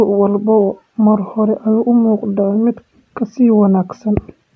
walba mar hore ayuu u muuqdaa mid ka sii wanaagsan.